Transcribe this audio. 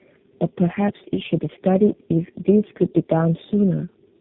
but perhaps IT should be studied if this could be done sooner